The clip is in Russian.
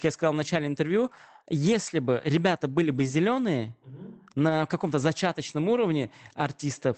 я сказал в начале интервью, если бы ребята были бы зеленые, угу. на каком-то зачаточном уровне артистов,